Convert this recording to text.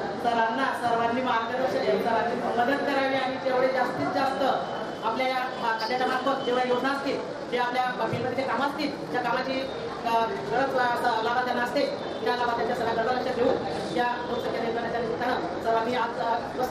सरांना सर्वांनी मार्गदर्शन सरांनी मदत करावी आणि जेवढे जास्तीत जास्त आपल्या या खात्याच्या मार्फत जेवढ्या योजना असतील जे आपल्या फील्डमध्ये जे कामं असतील त्या कामाची गरज लाभार्थ्यांना असते त्या लाभार्थ्यांच्या सगळ्या गरजा लक्षात घेऊन या लोकसंख्या नियंत्रणाच्या निमित्तानं सर्वांनी आमचा कसा